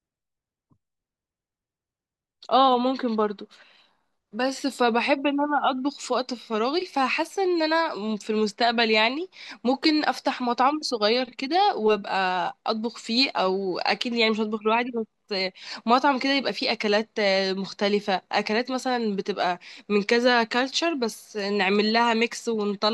اه ممكن برضو بس فبحب ان انا اطبخ في وقت فراغي فحاسه ان انا في المستقبل يعني ممكن افتح مطعم صغير كده وابقى اطبخ فيه او اكيد يعني مش هطبخ لوحدي بس مطعم كده يبقى فيه اكلات مختلفه اكلات مثلا بتبقى من كذا كالتشر بس نعمل لها ميكس ونطلع